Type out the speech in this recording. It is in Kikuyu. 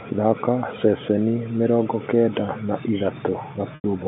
thaaka ceceni mĩrongo kenda na ithatũ gaturumo